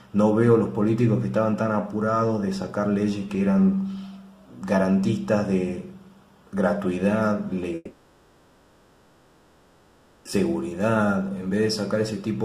No veo los políticos que estaban tan apurados de sacar leyes que eran garantistas de gratuidad, seguridad, en vez de sacar ese tipo